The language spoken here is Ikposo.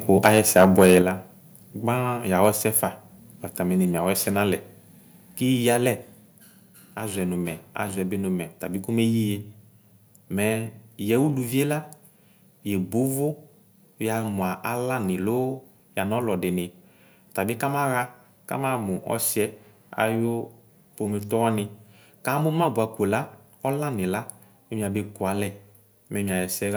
kʋ ayɛsɛ abʋɛ yɛ la gban yahɔsɛ ƒa tamini miahɔsɛ nalɛ kuyi alɛ azɔɛ nʋ mɛ azɔɛbi nʋ mɛ tabi kɔmeyiye mɛ yɛ ʋlʋvie la yebo ʋvo yamʋ alani loo yanʋ ɔlɔdini tabi kamaxa kamamʋ ɔsiɛ ayʋ pomɛtɔ wani kamʋma bʋa kola ɔlani la miabekʋ alɛ mɛ miayɔ ɛsɛha